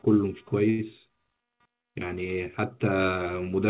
كله مش كويس يعني حتى المدافع